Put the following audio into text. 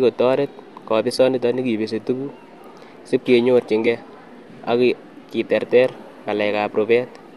kokikotoret kobisonito nikibis tukuk sipkonyorchinge akiterter ngalekab rubet